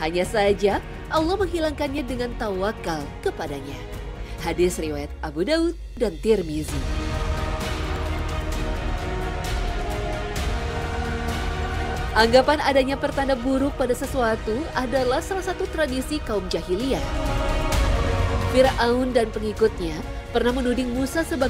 Hanya saja Allah menghilangkannya dengan tawakal kepadanya. Hadis riwayat Abu Daud dan Tirmizi. Anggapan adanya pertanda buruk pada sesuatu adalah salah satu tradisi kaum jahiliyah. Fir'aun dan pengikutnya pernah menuding Musa sebagai